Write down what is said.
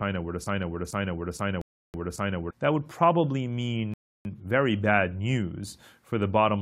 China were to that would probably mean very bad news for the bottom